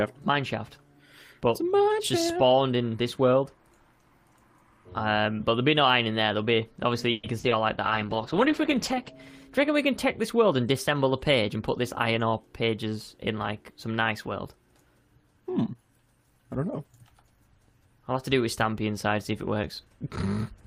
Mineshaft. But it's, it's just spawned in this world. Um, but there'll be no iron in there. There'll be obviously you can see all like the iron blocks. I wonder if we can tech. Do you reckon we can tech this world and disassemble the page and put this iron ore pages in like some nice world? Hmm. I don't know. I'll have to do it with Stampy inside see if it works. um,